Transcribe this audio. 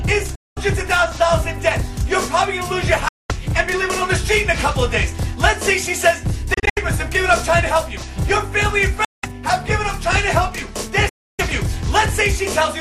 is hundreds of thousands of dollars in debt. You're probably going to lose your house and be living on the street in a couple of days. Let's say she says, the neighbors have given up trying to help you. Your family and friends she tells you,